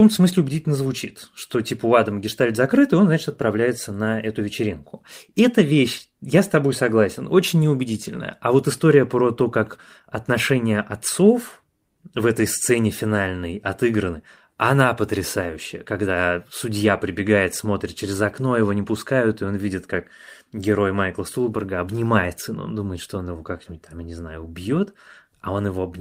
смысле убедительно звучит, что типа у Адама гештальт закрыт, и он, значит, отправляется на эту вечеринку. Эта вещь, я с тобой согласен, очень неубедительная. А вот история про то, как отношения отцов в этой сцене финальной отыграны, она потрясающая, когда судья прибегает, смотрит через окно, его не пускают, и он видит, как герой Майкла Стулберга обнимает сына. Он думает, что он его как-нибудь там, я не знаю, убьет, а он его